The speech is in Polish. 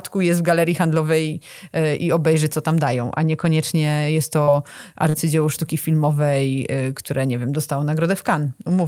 jest w galerii handlowej i obejrzy, co tam dają, a niekoniecznie jest to arcydzieło sztuki filmowej, które, nie wiem, dostało nagrodę w Cannes. Umówmy